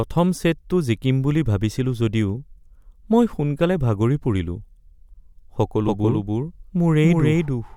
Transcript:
প্ৰথম ছেটটো জিকিম বুলি ভাবিছিলোঁ যদিও মই সোনকালে ভাগৰি পৰিলোঁ। সকলোবোৰ মোৰেই দোষ।